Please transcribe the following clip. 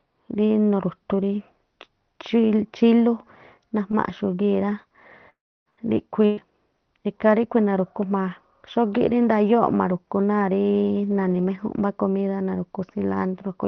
nuruthu rí chii- chílú- najmaaxu̱ gii̱ rá ríꞌkhui̱i̱ ikhaa ríꞌkhui̱ narugu jmaa xógí ri ndayóo̱ꞌ ma̱ru̱ku náa̱ rí nani̱ méjún mbá komidá naru̱ku silantrú, naruku